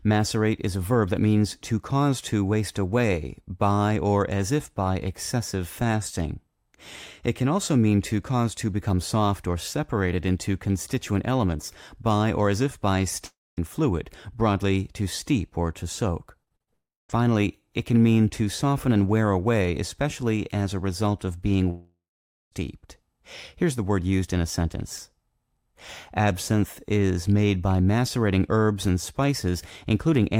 Macerate is a verb that means to cause to waste away by or as if by excessive fasting. It can also mean to cause to become soft or separated into constituent elements by or as if by steeping in fluid, broadly to steep or to soak. Finally, it can mean to soften and wear away, especially as a result of being steeped. Here's the word used in a sentence. Absinthe is made by macerating herbs and spices, including